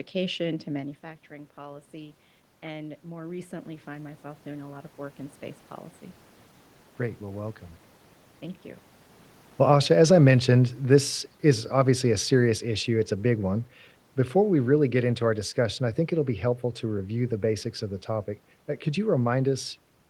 education to manufacturing policy, and more recently find myself doing a lot of work in space policy. Great. Well, welcome. Thank you. Well, Asha, as I mentioned, this is obviously a serious issue. It's a big one. Before we really get into our discussion, I think it'll be helpful to review the basics of the topic. Uh, could you remind us